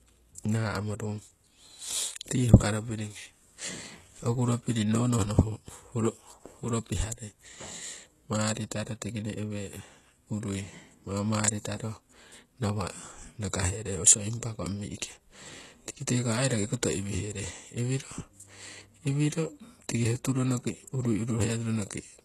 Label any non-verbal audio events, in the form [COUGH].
namorung tii huka ropiring, okuropi riing nonohno huro piharei [NOISE] maritaro tiki ne'wee urui mamaritaro nawa' nakahere oso impa kong mi'kee tiki teko aii roki koto iwihere iwiro tiki ho turonoki urui uruheronoki